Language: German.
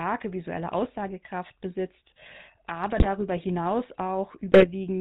starke visuelle Aussagekraft besitzt aber darüber hinaus auch überwiegend